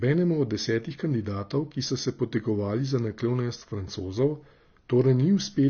Nobenemu od desetih kandidatov, ki so se potegovali za naklonjenost Francozov, torej ni uspelo